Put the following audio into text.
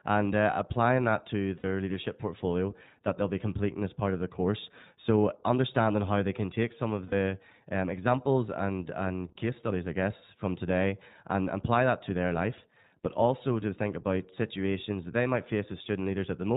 and uh, applying that to their leadership portfolio that they'll be completing as part of the course. So understanding how they can take some of the um, examples and, and case studies, I guess, from today and apply that to their life but also to think about situations that they might face as student leaders at the